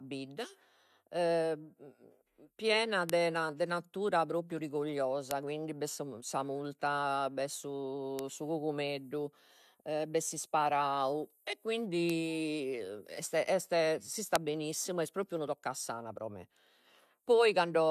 bidda piena de de natura propriu rigogliosa, quindi b'est s- sa murta, b'est su su cugumeddu, e b'est s'isparau, e quindi est, s'istat benissimu, est propriu unu toccasana pro me, poi